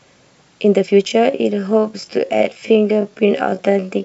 in the future IT hopes to add fingerprint